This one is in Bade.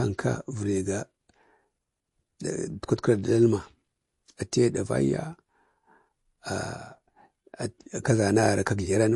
ahanka vəranga ətkwatkara də ɗalma, atəye ɗaraiya, kazan agara kak jlaran,